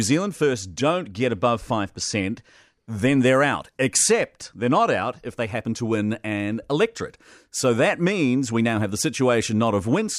Zealand First don't get above 5%, then they're out. Except they're not out if they happen to win an electorate. So that means we now have the situation not of Winston,